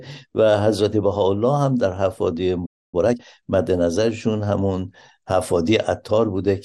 و حضرت بهاءالله هم در حفادی مبارک مد نظرشون همون حفادی اتار بوده که